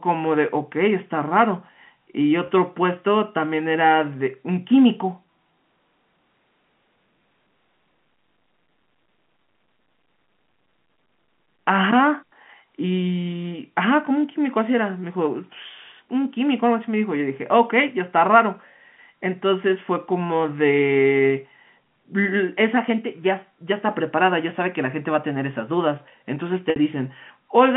como de, ok, está raro. Y otro puesto también era de un químico. Ajá. Y, ajá, como un químico, así era. Me dijo, "Pues, un químico, algo así me dijo. Yo dije, ok, ya está raro. Entonces fue como de... l- esa gente ya, s- ya está preparada, ya sabe que la gente va a tener esas dudas. Entonces te dicen, oigan,